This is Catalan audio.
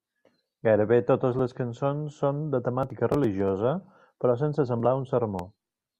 Gairebé totes les cançons són de temàtica religiosa, però sense semblar un sermó.